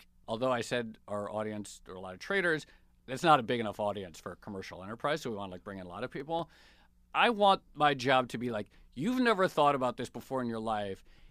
although I said our audience, there are a lot of traders, it's not a big enough audience for commercial enterprise. So we want to like bring in a lot of people. I want my job to be like, you've never thought about this before in your life.